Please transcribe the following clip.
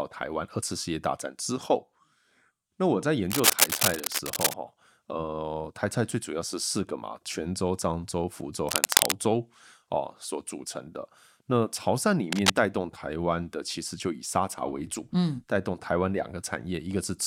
台湾。二次世界大战之后，那我在研究台菜的时候，哈。呃，台菜最主要是四个嘛，泉州、漳州、福州和潮州哦所组成的。那潮汕里面带动台湾的，其实就以沙茶为主，嗯，带动台湾两个产业，一个是